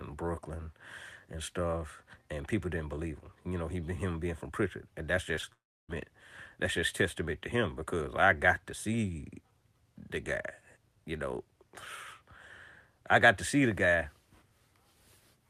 in Brooklyn and stuff, and people didn't believe him. You know, he him being from Prichard, and that's just testament. That's just testament to him because I got to see the guy. You know, I got to see the guy